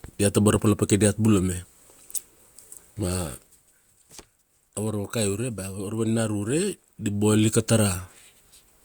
tabar ra palapakai diat bula me. Bea a varvakai ure ba varvaninara ure, di boil ika tara